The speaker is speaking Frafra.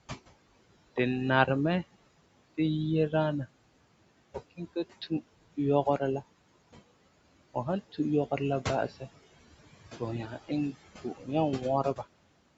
di nari mɛ ti yia daana fu kiŋɛ ta tu yɔgerɔ la, fu san tu yɔgerɔ la ba'asɛ ti fu nyaa iŋɛ ko'om, ŋwɔrɛ ba.